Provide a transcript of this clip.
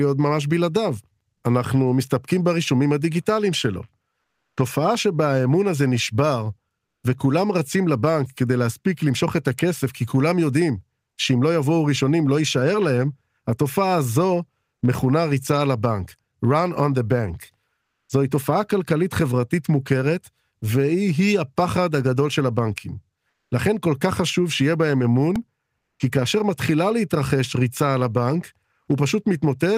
ממש בלעדיו. אנחנו מסתפקים ברישומים הדיגיטליים שלו. תופעה שבה האמון הזה נשבר, וכולם רצים לבנק כדי להספיק למשוך את הכסף, כי כולם יודעים שאם לא יבואו ראשונים לא יישאר להם, התופעה הזו מכונה ריצה על הבנק, run on the bank. זוהי תופעה כלכלית-חברתית מוכרת, והיא-היא הפחד הגדול של הבנקים. לכן כל כך חשוב שיהיה בהם אמון, כי כאשר מתחילה להתרחש ריצה על הבנק, הוא פשוט מתמוטט